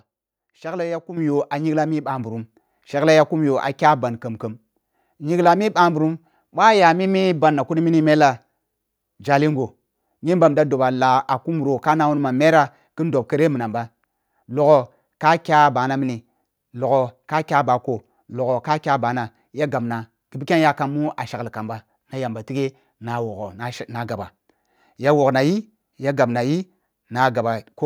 shalge ya kum yoh ah nyingla mi ɓa nburum shagle ya kum yoh ah kya ban khem-khem nyingla mi ba nburum ba aya mi mi ban na kuni mini na mela jalingo nyimbam da doba la ah ku muro ka na ma mera ken dob kede minam ba logho ka kya bana bmini logho ka kya bako logho ka kya bana ya gauna ghi bikeng yakam mu a shagli kam ba na yamba tighe na wogho na gaba ya wogh na yi ja gabna yi na gaba ko